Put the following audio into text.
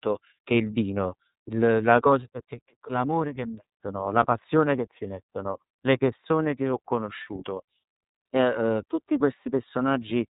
che è il vino, la la la cosa, l'amore che mettono, la passione che ci mettono, le persone che ho conosciuto, tutti questi personaggi